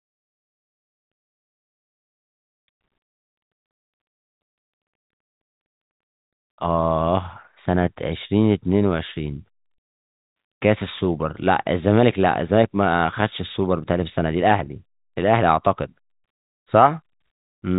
اه سنة عشرين اتنين وعشرين كاس السوبر لا الزمالك لا الزمالك ما خدش السوبر بتاعي في السنة دي الاهلي الاهلي اعتقد صح